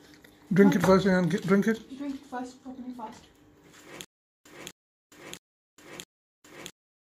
Drink it first, and get, drink it. Drink it first, properly fast.